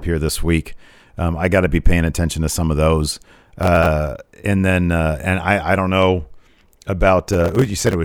here this week. Um, I got to be paying attention to some of those. Uh, and then, uh, and I, I don't know about uh, you said it was